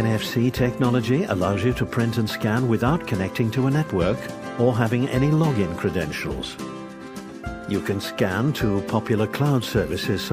NFC technology allows you to print and scan without connecting to a network or having any login credentials. You can scan to popular cloud services